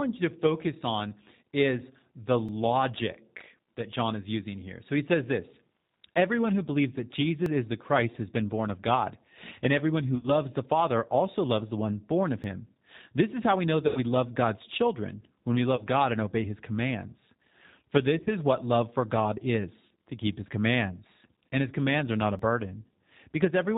want you to focus on is the logic that John is using here. So he says this Everyone who believes that Jesus is the Christ has been born of God, and everyone who loves the Father also loves the one born of him. This is how we know that we love God's children, when we love God and obey his commands. For this is what love for God is to keep his commands, and his commands are not a burden, because everyone